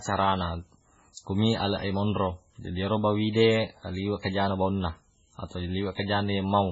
carana kumi aleq e monro jadi ero bawi de liweq kejjana baunna atau liweq kejjana yemmau.